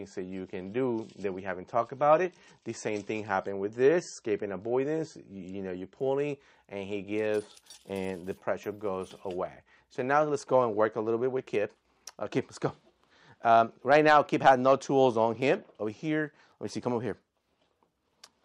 that you can do that we haven't talked about it. The same thing happened with this, escaping avoidance. You, you, know, you're pulling and he gives and the pressure goes away. So now let's go and work a little bit with Kip. Okay, let's go. Um, right now, Kip has no tools on him. Over here, let me see. Come over here.